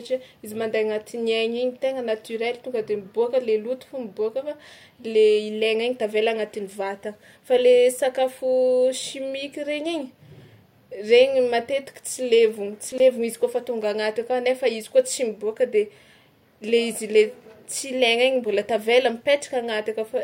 satria izy mandeha agnatin'ny aigna igny tegna naturel tonga de miboaka le loto fo miboaka fa le ilaigna igny tavela agnatin'ny vatagna, fa le sakafo chimique regny igny, regny matetika tsy levona tsy levona izy kaofa tonga agnaty akao nefa izy koa tsy miboaka de le izy le tsy ilaigna igny mbôla tavela mipetraka agnaty aka fao